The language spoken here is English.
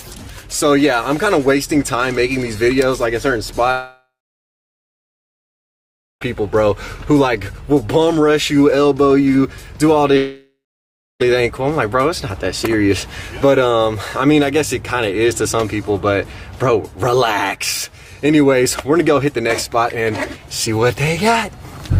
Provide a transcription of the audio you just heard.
So yeah, I'm kind of wasting time making these videos like at certain spots. people, bro, who like will bum rush you, elbow you, do all this they ain't cool. I'm like, bro, it's not that serious. But um, I mean, I guess it kind of is to some people, but bro, relax. Anyways, we're gonna go hit the next spot and see what they got.